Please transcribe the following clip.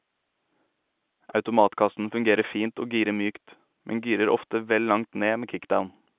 Automatkassen fungerer fint og girer mykt, men girer ofte vel langt ned med kickdown.